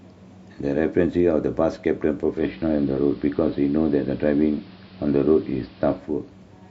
they're respecting of the bus captain professional on the road because they know that the driving on the road is tough work